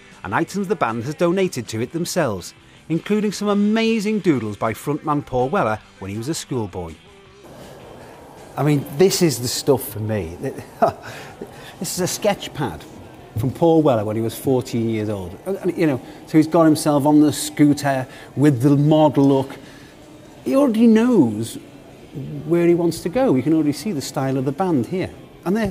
and items the band has donated to it themselves, including some amazing doodles by frontman Paul Weller when he was a schoolboy. I mean, this is the stuff for me. This is a sketch pad from Paul Weller when he was 14 years old. And, you know, so he's got himself on the scooter with the mod look. He already knows where he wants to go. You can already see the style of the band here. And there,